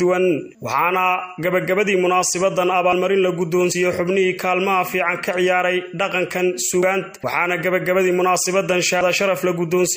duwan waxaana gabagabadii munaasibadan abaalmarin la guddoonsiiyey xubnihii kaalmaha fiican ka ciyaaray dhaqankan suugaanta waxaana gabagabadii munaasibadan shaada sharaf la guddoonsiiyey